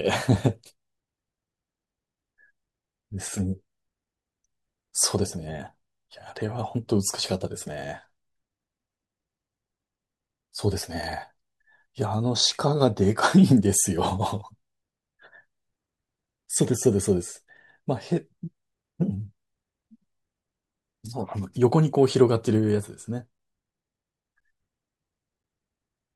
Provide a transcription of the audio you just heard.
れ、ですねそうですね。いや、あれは本当美しかったですね。そうですね。いや、あの鹿がでかいんですよ。そうです、そうです、そうです。まあ、へ、うん、そう、あの、横にこう広がってるやつですね。